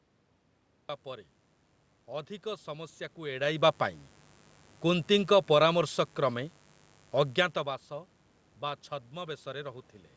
ପରେ, ଅଧିକ ସମସ୍ୟାକୁ ଏଡ଼ାଇବା ପାଇଁ, କୁନ୍ତୀଙ୍କ ପରାମର୍ଶକ୍ରମେ ଅଜ୍ଞାତବାସ ବା ଛଦ୍ମବେଶରେ ରହୁଥିଲେ ।